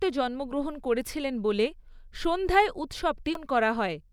জন্মগ্রহণ করেছিলেন বলে সন্ধ্যায় উৎসবটি করা হয়।